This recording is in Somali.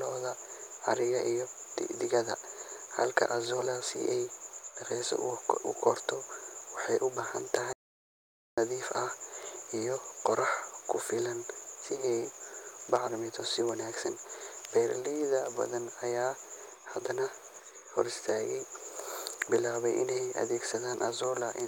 lo’da, ariga iyo digaagga. Halka azolla ay si dhakhso ah u korto, waxay u baahan tahay nadiif ah iyo qorrax ku filan si ay u kobocdo si wanaagsan. Beeralay badan ayaa hadda bilaabay inay adeegsadaan azolla